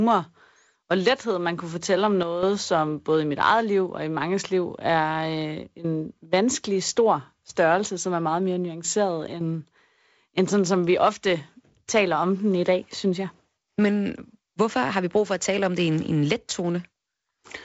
humor og lethed, man kunne fortælle om noget, som både i mit eget liv og i manges liv er øh, en vanskelig, stor størrelse, som er meget mere nuanceret end, end sådan, som vi ofte taler om den i dag, synes jeg. Men hvorfor har vi brug for at tale om det i en, i en let tone